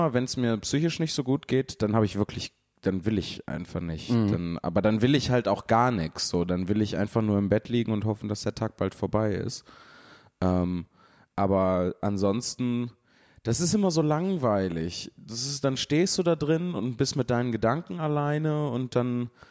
wenn es mir psychisch nicht so gut geht, dann habe ich wirklich dann will ich einfach nicht. Mhm. Dann, aber dann will ich halt auch gar nichts. So, dann will ich einfach nur im Bett liegen und hoffen, dass der Tag bald vorbei ist. Ähm, aber ansonsten, das ist immer so langweilig. Das ist, dann stehst du da drin und bist mit deinen Gedanken alleine und dann